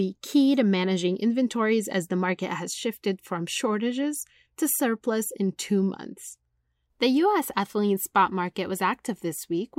be key to managing inventories as the market has shifted from shortages to surplus in two months. The U.S. ethylene spot market was active this week